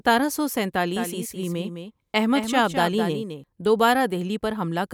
ستارہ سو سینتالیس عیسوی میں احمد شاہ ابدالی نے دوبارہ دہلی پر حملہ